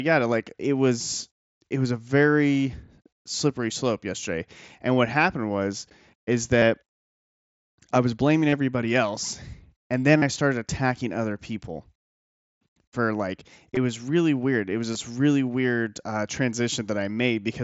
yada. Like it was it was a very slippery slope yesterday. And what happened was is that I was blaming everybody else and then I started attacking other people for like it was really weird. It was this really weird uh, transition that I made because